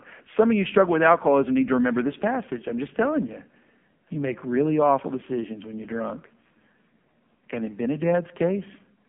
Some of you struggle with alcoholism need to remember this passage. I'm just telling you. You make really awful decisions when you're drunk. And in Ben-Hadad's case,